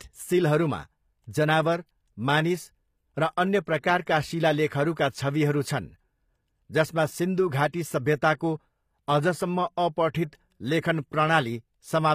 सिलहरूमा जनावर, मानिस र अन्य प्रकारका शिलालेखहरूका छविहरू छन्, जसमा सिन्धु घाटी सभ्यताको अझसम्म अपठित लेखन प्रणाली